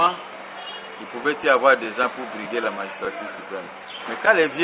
il pouvait y avoir des gens pour briguer la magistrature suprême. Mais quand les vieux